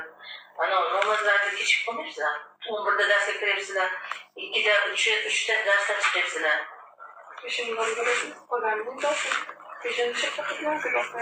Ana namazlarda geçip konuşsa, 11'de derse kirepsiler, 2'de, 3'e, 3'te dersler çıkepsiler. Peşinde öğretim, öğrenmeyi dersin. Peşinde şey takılmaz ki